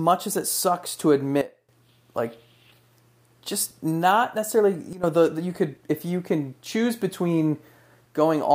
much as it sucks to admit, like just not necessarily you know the, the, you could if you can choose between going